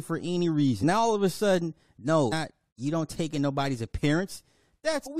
for any reason. Now all of a sudden, no, not. You don't take in nobody's appearance. That's what